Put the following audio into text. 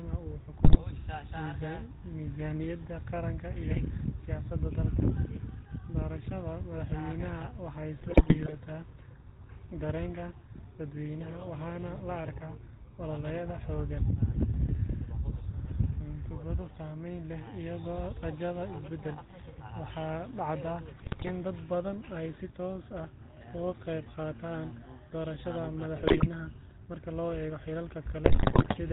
uu xukumo miisaaniyadda qaranka iyo siyaasadda dalka. Doorashada madaxweynaha waxay soo jiidataa dareenka dadweynaha, waxaana la arkaa ololayaal xooggan, khudbado saameyn leh, iyo rajada isbeddel. Waxaa dhacda in dad badan ay si toos ah uga qayb qaataan doorashada madaxweynaha marka loo eego xilalka kale sida